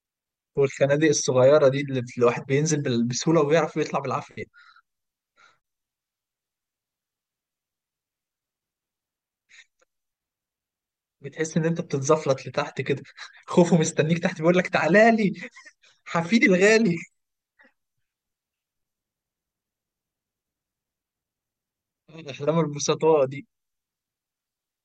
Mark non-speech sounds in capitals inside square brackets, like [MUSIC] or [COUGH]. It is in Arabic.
والخنادق الصغيره دي اللي الواحد بينزل بال- بسهوله ويعرف يطلع بالعافيه بتحس ان انت بتتزفلط لتحت كده [LAUGHS] خوفه مستنيك تحت بيقول لك تعالى لي حفيدي الغالي [LAUGHS] احلام البسطاء